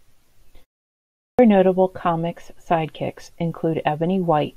notable comics sidekicks include Ebony White,